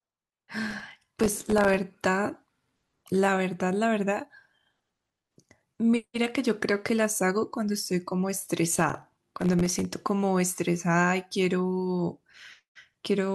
Pues la verdad, la verdad, la verdad. Mira que yo creo que las hago cuando estoy como estresada, cuando me siento como estresada y quiero,